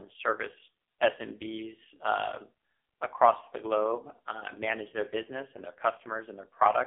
service SMBs uh, across the globe uh, manage their business and their customers and their products